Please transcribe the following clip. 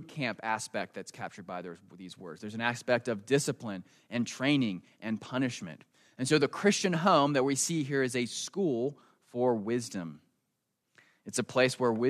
camp aspect that's captured by those, these words. There's an aspect of discipline and training and punishment. And so the Christian home that we see here is a school for wisdom. It's a place where